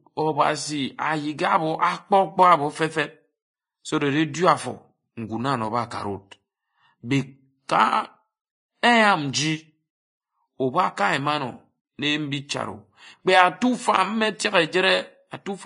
obhasi ayigha ábo akpó-okpó abo feb feb so that edu áfor ngun anob akare wud ka eyám nji ebu aka yim ano de mbi cha kpe atufam me etek ejire atufam